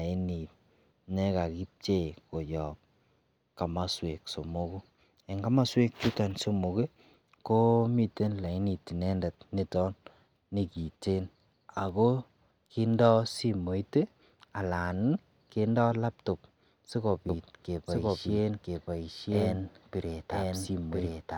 lainit ne kagipchei koyobkomoswek somoku. En komoswechuton somok komiten lainit inendet niton ne kiten ago kindoo simoit anan kindo laptop sigopit keboisien en biretab simoit